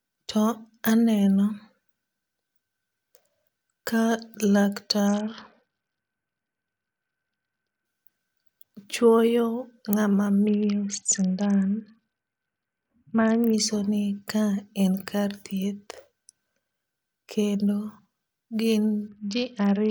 to aneno ka laktar chwoyo ng'ama miyo sindan ma nyiso ni ka en kar thieth. Kendo gin ji